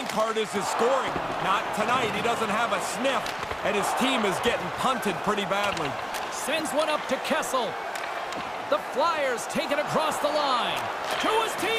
card is his scoring. Not tonight. He doesn't have a sniff, and his team is getting punted pretty badly. Sends one up to Kessel. The Flyers take it across the line. To his